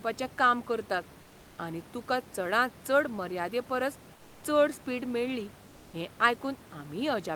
वाडोवपाचें काम करतात आनी तुका चडांत चड मर्यादे परस चड स्पिड मेळ्ळी हें आयकून आमीय